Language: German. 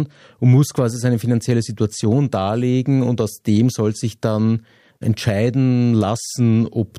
und muss quasi seine finanzielle Situation darlegen und aus dem soll sich dann entscheiden lassen, ob